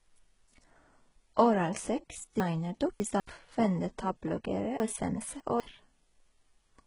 Oralsex, designerdop , vendettabloggere og sms-er.